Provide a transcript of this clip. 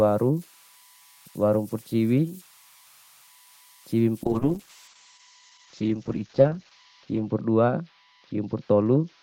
waru, warumpuru ciwi, ciwimpuru, ciwimpuru ica, ciwimpuru dua, ciwimpuru tolu,